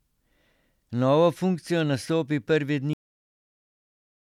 Novo funkcijo nastopi prve dni